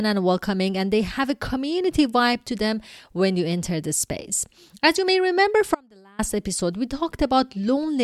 and welcoming, and they have a community vibe to them when you enter the space. As you may remember from last episode, we talked about loneliness